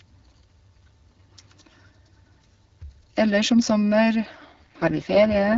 Ellers om sommer har vi ferie.